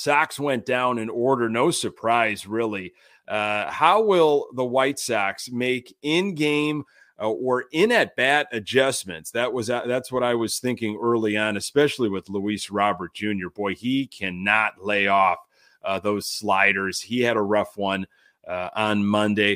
Sox went down in order, no surprise, really. Uh, how will the White Sox make in game? uh, or in at bat adjustments. That was uh, that's what I was thinking early on, especially with Luis Robert Jr. Boy, he cannot lay off uh, those sliders. He had a rough one uh, on Monday.